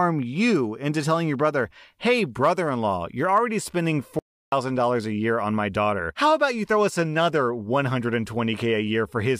arm you into telling your brother, hey, brother in law, you're already spending $40,000 a year on my daughter. How about you throw us another 120K a year for his